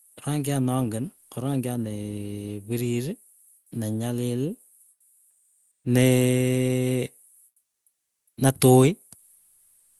Rangiat nongen, ko rangiat nee piriri, nenyalil, neee netui,